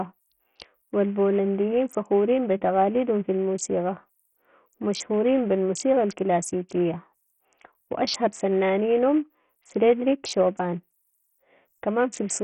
و البولنديين فخورين بتقاليدهم في الموسيقى و مشهورين بالموسيقى الكلاسيكية و اشهر فنانينهم فريديريك شوبان، كمان في